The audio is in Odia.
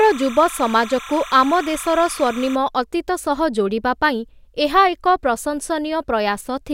ଯୁବସମାଜକୁ ଆମ ଦେଶର ସ୍ୱର୍ଣ୍ଣିମ ଅତୀତ ସହ ଯୋଡ଼ିବା ପାଇଁ ଏହା ଏକ ପ୍ରଶଂସନୀୟ ପ୍ରୟାସ